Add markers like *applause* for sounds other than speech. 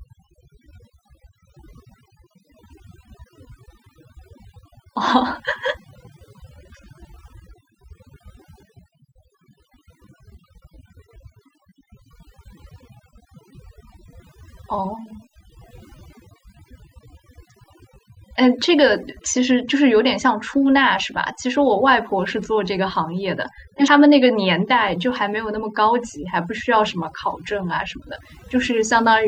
*laughs* 哦哦，嗯，这个其实就是有点像出纳是吧？其实我外婆是做这个行业的，但他们那个年代就还没有那么高级，还不需要什么考证啊什么的，就是相当